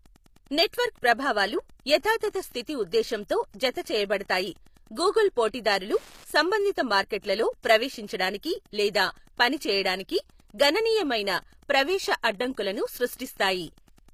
Network ప్రభావాలు, యథాతథ స్థితి ఉద్దేశంతో జత చేయబడతాయి, గూగుల్ పోటీదారులు సంబంధిత మార్కెట్లలో ప్రవేశించడానికి లేదా పనిచేయడానికి గణనీయమైన ప్రవేశ అడ్డంకులను సృష్టిస్తాయి.